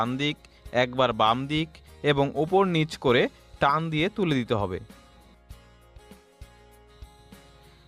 ডান দিক একবার বাম দিক এবং ওপর নিচ করে টান দিয়ে তুলে দিতে হবে